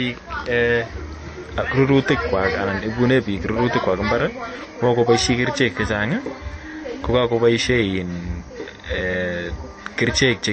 piik rurutikwak anan pekune piik rurutikwak imbar ko kakopaishe kerichek che chang', mo kakopaishe kerichek